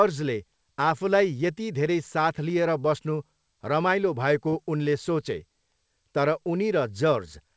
जर्जले आफूलाई यति धेरै साथ लिएर बस्नु रमाइलो भएको उनले सोचे, तर उनी र जर्ज